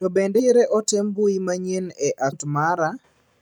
To bende nitiere ote mbui manyien e a kaunt mara?